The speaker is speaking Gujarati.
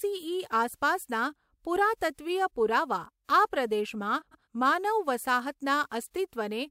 બીસીઈ આસપાસના પુરાતત્ત્વીય પુરાવા આ પ્રદેશમાં માનવ વસાહતના અસ્તિત્વને